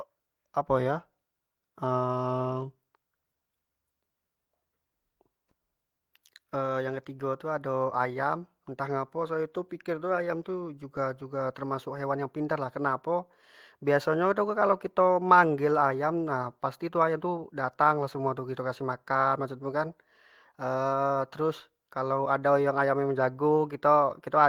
apo yo yang ketigo tu ado ayam entah ngapo sayo tu mikir tu ayam tu juga-juga termasuk hewan yang pintar lah kenapo biaso ny tu kalau kito memanggil ayam nah pasti tu ayam tu datang lah semuo tu kito kasih makan gitu kan terus kalau ado yang ayam nyo tu yang jago kito